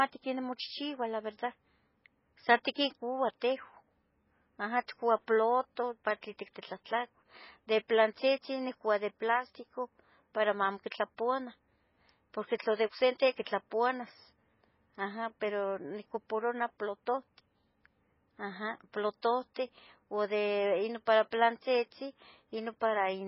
quenih mochichiua la verdad, sa tiquincouah tehua, aha, itcouah plotoh pa itic titlahtlacuah, de pilantzitzin nicoua de plástico, para mamuamo quitlapuanah, porqui tla de ocsente quitlapuanas aha, niccoua puro noplatohteh, aha, platohteh ua de ino para pilantzitzi, ino para ino